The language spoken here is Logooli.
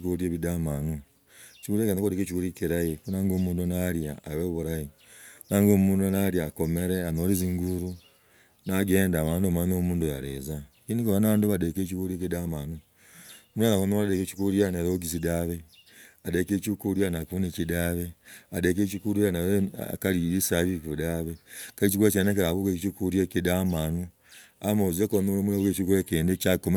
shwkulia bidamanu sanaishiokolia kenyanya otekhe shiokuria kilahi kho omundu nalia abe bulahi nali omundu nalia akomere anyole tzingufu nagenda omanya omwana wa omundu ula aletezaa lakini kula na abandu balikhaa shiokulia kidamanu onyola adekha shiakholia ne aegusi dawe, adaka shukria na akunechi dabe adiki chiokulia chindi chia khumenya